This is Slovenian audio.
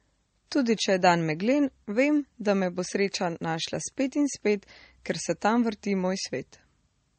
'Tudi če je dan meglen, vem, da me bo sreča našla spet in spet, ker se tam vrti moj svet.